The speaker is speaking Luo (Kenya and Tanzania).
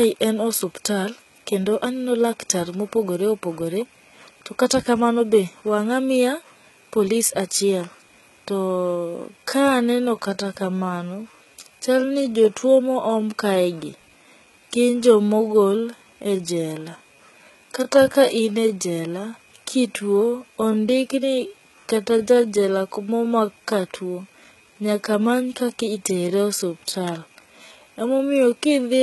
en osiptal kendo aneno laktar mopogore opogore, to kata kamano be wang'a miya police achiel. To kaneno kata kamano chal ni jotuo ma oom kaegi gin joma ogol e jela kata in e jela, kituo ondikni ni kata jajela momakatuo nyaka many kaka itere osiptal. Emomiyo ka idhi